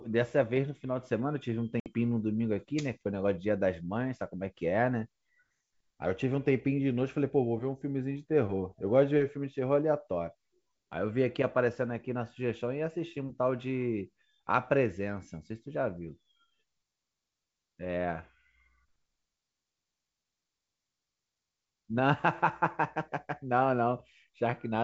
dessa vez no final de semana eu tive um tempinho no domingo aqui, né? Que foi negócio de Dia das Mães, sabe como é que é, né? Aí eu tive um tempinho de noite, falei, pô, vou ver um filmezinho de terror. Eu gosto de ver filme de terror aleatório. Aí eu vi aqui aparecendo aqui na sugestão e assisti um tal de A Presença. Não sei se tu já viu. É. Não. Não, não. Sharknado